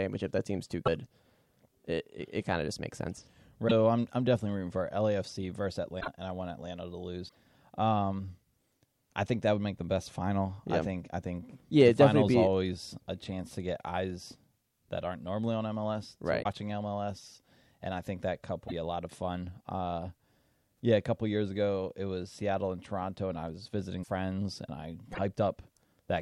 championship. That team's too good it, it, it kind of just makes sense. Right. So I'm I'm definitely rooting for LAFC versus Atlanta, and I want Atlanta to lose. Um, I think that would make the best final. Yeah. I think I think yeah, the finals be... always a chance to get eyes that aren't normally on MLS. right. watching MLS, and I think that cup be a lot of fun. Uh, yeah, a couple years ago it was Seattle and Toronto, and I was visiting friends, and I hyped up that